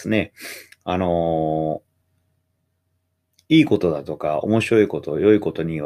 すね。あのー、いいことだとか、面白いこと、良いことに